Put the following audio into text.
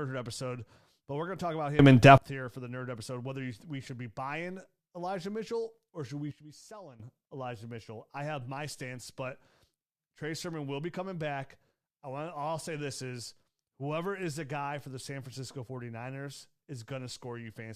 Nerd episode, but we're going to talk about him in depth here for the Nerd episode, whether we should be buying Elijah Mitchell or should we should be selling Elijah Mitchell. I have my stance, but Trey Sermon will be coming back. I want. All I'll say this is Whoever is the guy for the San Francisco 49ers is going to score you fantasy